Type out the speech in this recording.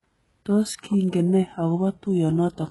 Tos kingen ne akobo tuiyonoto